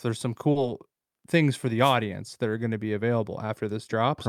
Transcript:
There's some cool things for the audience that are going to be available after this drop.